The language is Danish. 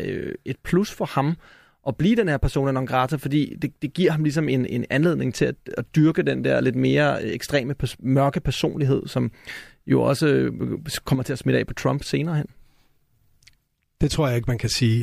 øh, et plus for ham at blive den her persona non grata, fordi det, det giver ham ligesom en, en anledning til at, at dyrke den der lidt mere øh, ekstreme, mørke personlighed, som jo også øh, kommer til at smitte af på Trump senere hen? Det tror jeg ikke, man kan sige.